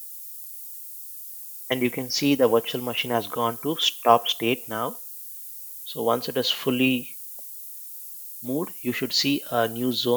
And you can see the virtual machine has gone to stop state now. So once it is fully moved, you should see a new zone